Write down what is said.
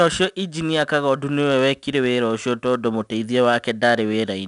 ũcio, Injinia kagondu nĩwe wekire wĩra ũcio tondũ mũteithia wake ndaarĩ wĩra-inĩ".